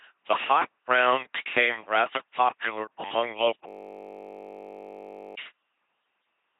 The Hot Brown became rather popular among locals alike.